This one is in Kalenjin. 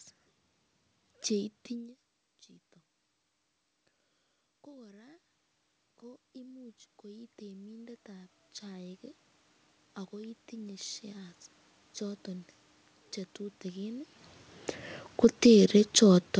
cheitinye chito, koo kora ko imuch koitemindetab chaik akoo itinye shares choton che tutigin ii kotere choton